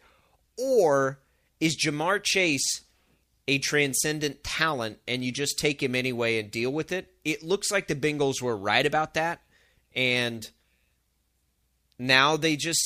or is Ja'Marr Chase a transcendent talent and you just take him anyway and deal with it? It looks like the Bengals were right about that, and now they just